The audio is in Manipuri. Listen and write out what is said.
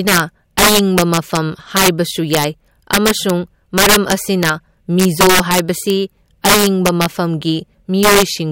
ꯑꯏꯪꯕ ꯃꯐꯝ ꯍꯥꯏꯕꯁꯨ ꯌꯥꯏ ꯑꯃꯁꯨꯡ ꯃꯔꯝ ꯑꯁꯤꯅ ꯃꯤꯖꯣ ꯍꯥꯏꯕꯁꯤ ꯑꯏꯪꯕ ꯃꯐꯝꯒꯤ ꯃꯤꯑꯣꯏꯁꯤꯡꯕꯨꯁꯨ